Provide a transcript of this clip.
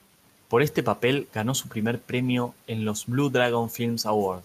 Por este papel ganó su primer premio en los Blue Dragon Film Awards.